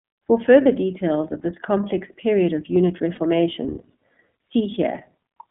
For further details of this complex period of unit reformations, see here.